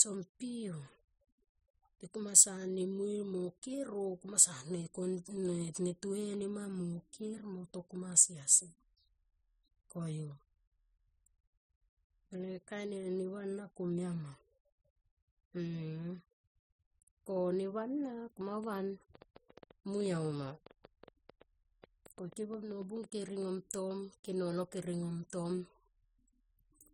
son pi per kumasa mui mone ker o kumasa ne, ne tuhe nema mo ker mo to kuma asi asi koyu anga le kain neva ana komia nama. ko neva ana kumavan mui auma. Ko ike buop nobung ke ringomtom ke nolo ke ringomtom